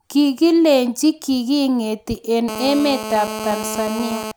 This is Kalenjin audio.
Kokilechi kiketi eng emet ab Tanzania